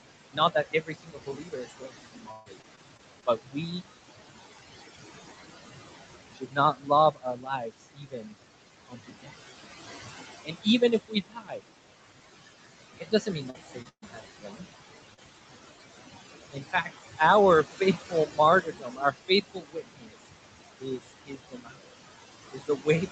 Not that every single believer is going to be martyred, but we should not love our lives even unto death. And even if we die, it doesn't mean that Satan has won. In fact, our faithful martyrdom, our faithful witness is his demise, is the way that we